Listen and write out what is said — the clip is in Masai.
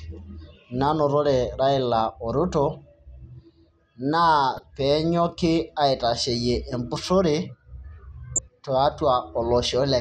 ,nanotore Raila o Ruto naa penyoki aitasheyie empushore tiatua olosho le